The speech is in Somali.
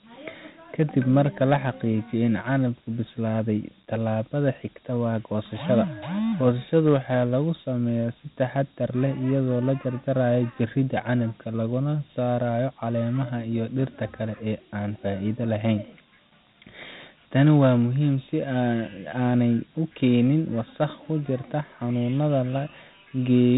Kadib marka la xaqiijiyo in canabku bislaaday, tallaabada xigta waa goosashada. Goosashada waxaa lagu sameeyaa si taxadar leh iyadoo la jar jarayo jirridaha canabka, lagana saarayo caleemaha iyo dhirta kale ee aan faa’iidada lahayn. Tani waa muhiim si aanay u keenin wasakh ku jirta xamuulka la geeyo